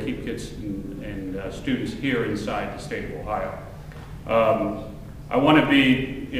keep kids and, and uh, students here inside the state of Ohio. Um, I want to be